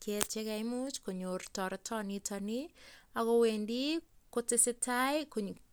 ngokiet, ye kaimuch konyor toretonitoni, ago wendi kotesetai